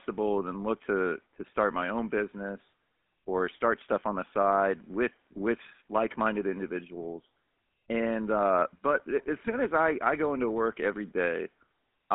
possible, then look to, to start my own business or start stuff on the side with with like-minded individuals and uh, but as soon as I, I go into work every day